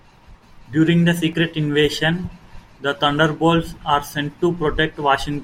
During the Secret Invasion, the Thunderbolts are sent to protect Washington